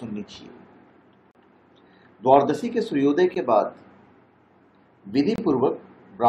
सुननी चाहिए द्वारदशी के सूर्योदय के बाद विधिपूर्वक